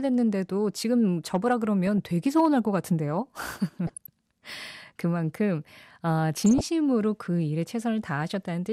됐는데도 지금 접으라 그러면 되게 서운할 것 같은데요? 그만큼 어, 진심으로 그 일에 최선을 다하셨다는